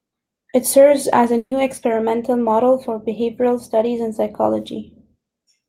It serves as a new experimental model for behavioral studies in psychology.